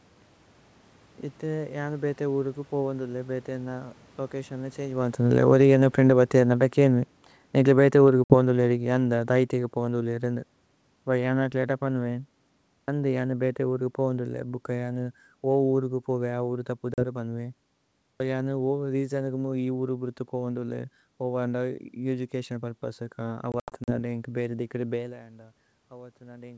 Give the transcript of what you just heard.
ഇഥേ ജനു ബേതേ ഉരുകു പോവന്ദുലേ ബേതേ ഏന്ന। ലോചതിഓന്നേ ഛന്ഗേ വാന്തുന്ദുലേ ഓരേഗ് ഏന്ന। ഫ്രിഏന്ദേ വാഥേ അര്ന ബേകേനു നേക്ലേ ബേതേ ഉരുകു। പോവന്ദുലേ ദേക്ക ജന്ദ ദൈതേ ഉരുകു പോവന്ദുലേ। സോ ജന ക്ലേത പനുവേന് ജന്ദ ജനു ബേതേ ഉരുകു। പോവന്ദുലേ ബുക്ക ജനു ഓ ഉരുകു പോവേ അ ഉരു ത। പുധരു പനുവേന് ജനു ഓ രീജനകുമു ഇ ഉരു। ബുരുഥു പോവന്ദുലേ ഓ വന്ദ, ഏദുചതിഓന് പുര്പോസേ। ക അ വഥു നന്ദ ഏന്ക ബേരി ദേക്കരു ബേല അന്ദ। അ വഥു നന്ദ ഏന്ക